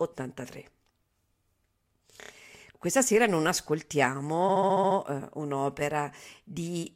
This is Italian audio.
Questa sera non ascoltiamo eh, un'opera di